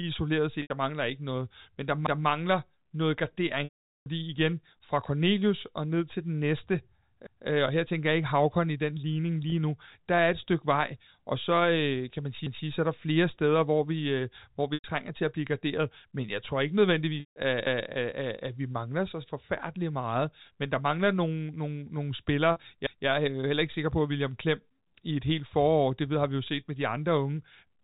isoleret set, der mangler ikke noget. Men der mangler noget gardering, fordi igen, fra Cornelius og ned til den næste, øh, og her tænker jeg ikke Havkon i den ligning lige nu, der er et stykke vej, og så øh, kan man sige, så er der flere steder, hvor vi, øh, hvor vi trænger til at blive garderet, men jeg tror ikke nødvendigvis, at, at, at, at vi mangler så forfærdeligt meget, men der mangler nogle, nogle, nogle spillere, jeg er heller ikke sikker på, at William Klem i et helt forår. Det ved, har vi jo set med de andre unge